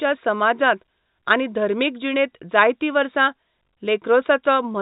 समाजांत आनी धर्मीक जिणेंत जायतीं वर्सां लॅक्रोसाचो